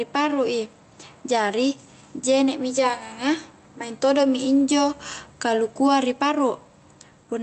ri paru' i jari jene' mi jangang a maing todo mi injo kalukua ri paru' punna